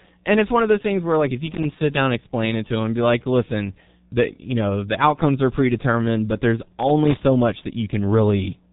and it's one of those things where like if you can sit down and explain it to them and be like, listen, the you know, the outcomes are predetermined, but there's only so much that you can really